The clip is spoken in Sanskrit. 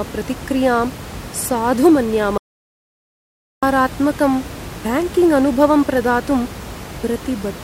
प्रतिक्रियां साधु मन्यामहे, सकारात्मकं ब्याङ्किङ्ग्अनुभवं प्रदातुं प्रतिबद्धाः